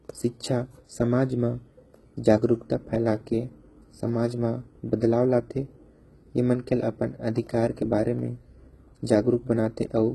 शिक्षा के जागरूकता फैला के समाज में बदलाव लाते। एमन के ल अपन अधिकार के बारे में जागरूक बनते आऊ।